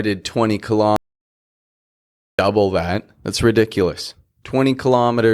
did 20 kilometers. double that. That's ridiculous. 20 kilometers